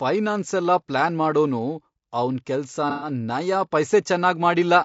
ಫೈನಾನ್ಸೆಲ್ಲ plan ಮಾಡೋನು ಅವ್ನ್ ಕೆಲ್ಸನ ನಯಾಪೈಸೆ ಚೆನಾಗ್ ಮಾಡಿಲ್ಲ.